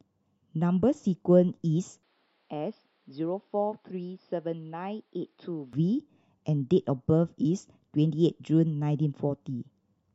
number sequence is S zero four three seven nine eight two V and date of birth is twenty eight June nineteen forty